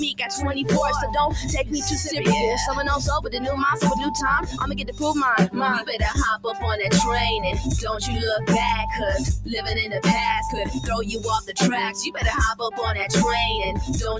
me, got 24, so don't take me too serious. Someone else over the new mind, so a new time, I'ma get to prove mine wanted to hop up on that train and don't you look back, cause living in the past could throw you off the tracks. You better hop up on that train and don't